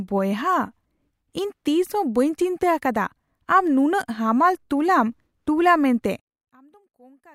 ᱵᱚᱭᱦᱟ ! ᱤᱧ ᱛᱤᱥ ᱦᱚᱸ ᱵᱟᱹᱧ ᱪᱤᱱᱛᱟᱹ ᱟᱠᱟᱫᱟ ᱟᱢ ᱱᱩᱱᱟᱹᱜ ᱦᱟᱢᱟᱞ ᱛᱩᱞᱟᱹᱢ ᱛᱩᱞᱼᱟ ᱢᱮᱱᱛᱮ, ᱟᱢ ᱫᱚᱢ ᱠᱚᱝᱠᱟ